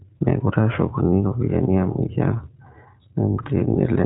mekure eshukuni ropiyani amu iyie naimutie nelo